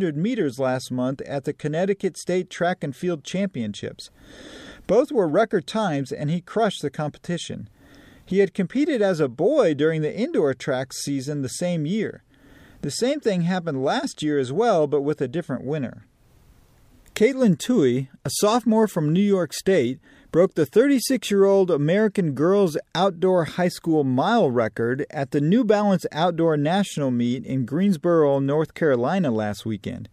meters last month at the Connecticut State Track and Field Championships. Both were record times, and he crushed the competition. He had competed as a boy during the indoor track season the same year. The same thing happened last year as well, but with a different winner. Katelyn Tuohy, a sophomore from New York State, broke the 36 year old American Girls Outdoor High School mile record at the New Balance Outdoor National Meet in Greensboro, North Carolina last weekend,